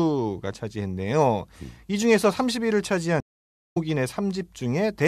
차지했네요. 음. 이 중에서 30위를 차지한 김목인의 3집 중에